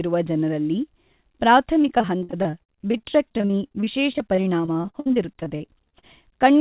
ಜನರಲ್ಲಿ ಪ್ರಾಥಮಿಕ ಹಂತದ ವಿಟ್ರೆಕ್ಟಮಿ ವಿಶೇಷ ಪರಿಣಾಮ ಹೊಂದಿರುತ್ತದೆ,